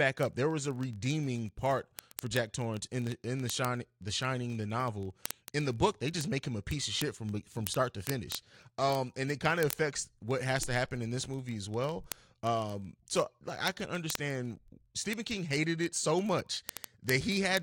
back up. There was a redeeming part for Jack Torrance in the in the shining the shining the novel. In the book, they just make him a piece of shit from from start to finish, um, and it kind of affects what has to happen in this movie as well. Um, so like I can understand Stephen King hated it so much that he had